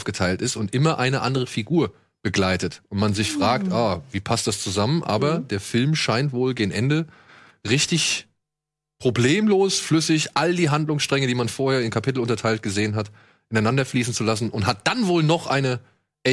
aufgeteilt ist und immer eine andere Figur begleitet. Und man sich fragt, mhm. ah, wie passt das zusammen? Aber mhm. der Film scheint wohl gegen Ende richtig problemlos, flüssig, all die Handlungsstränge, die man vorher in Kapitel unterteilt gesehen hat, ineinander fließen zu lassen und hat dann wohl noch eine